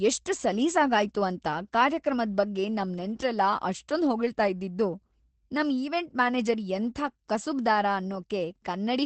ಎಷ್ಟ್ ಸಲೀಸಾಗಾಯ್ತು ಅಂತ ಕಾರ್ಯಕ್ರಮದ್‌ ಬಗ್ಗೆ ನಮ್ ನೆಂಟ್ರೆಲ್ಲ ಅಷ್ಟೊಂದ್ ಹೊಗಳ್ತಾ ಇದ್ದಿದ್ದು ನಮ್ ಈವೆಂಟ್ ಮ್ಯಾನೇಜರ್ ಎಂಥ ಕಸುಬ್ದಾರ ಅನ್ನೋಕೆ ಕನ್ನಡಿ